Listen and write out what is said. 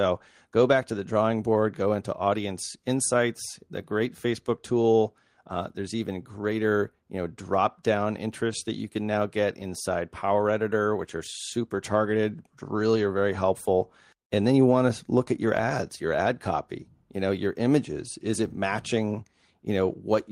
So go back to the drawing board, go into audience insights, the great Facebook tool. Uh, there's even greater, you know, drop down interest that you can now get inside Power Editor, which are super targeted, really are very helpful. And then you want to look at your ads, your ad copy, you know, your images. Is it matching you know what